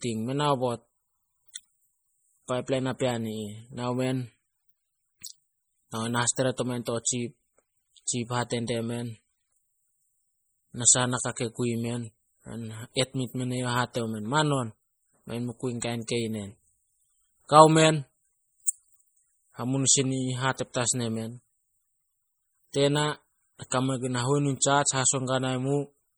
miting, me aobot. Paip pla napean i ih. Nao men na hasteret omen to chief. Chief hate die men na saha naka kei kui men. Edmit mene youh, hate omen, manon men mu kui kain kei nen, hamunisin i ih hate petas nemen, "Tena na kame gun nahuenu charge haso gua nai mu.